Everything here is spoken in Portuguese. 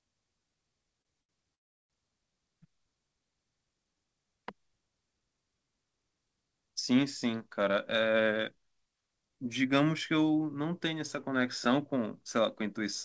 Sim, sim, cara. É, digamos que eu não tenho essa conexão com, sei lá, com a intuição,